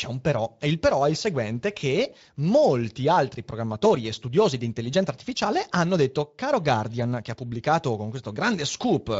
un però, e il però è il seguente che molti altri programmatori e studiosi di intelligenza artificiale hanno detto, caro Guardian, che ha pubblicato con questo grande scoop